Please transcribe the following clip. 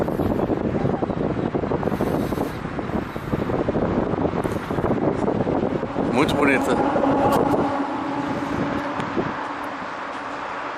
Muito bonita.